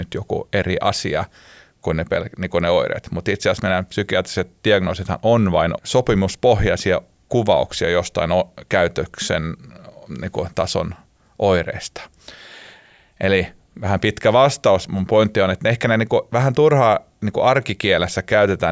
nyt joku eri asia kuin ne, pel- niin kuin ne oireet. Mutta itse asiassa meidän psykiatriset diagnoosithan on vain sopimuspohjaisia kuvauksia jostain o- käytöksen niin kuin, tason oireista. Eli – vähän pitkä vastaus. Mun pointti on, että ehkä ne niin kuin, vähän turhaa niin kuin arkikielessä käytetään